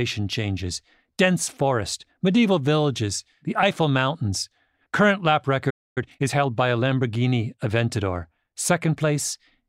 elevation changes, dense forest, medieval villages, the Eifel Mountains. Current lap record is held by a Lamborghini Aventador. Second place